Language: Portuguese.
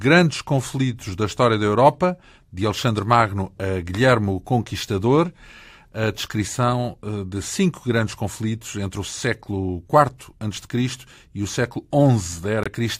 Grandes Conflitos da História da Europa, de Alexandre Magno a Guilherme o Conquistador, a descrição eh, de cinco grandes conflitos entre o século IV a.C. e o século XI da era cristã,